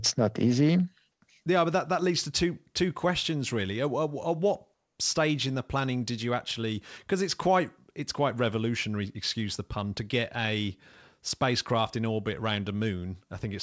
it's not easy. Yeah, but that, that leads to two two questions really. At, at, at what stage in the planning did you actually? Because it's quite it's quite revolutionary. Excuse the pun. To get a spacecraft in orbit around a moon, I think it's